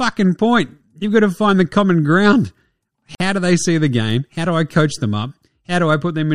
fucking point. You've got to find the common ground. How do they see the game? How do I coach them up? How do I put them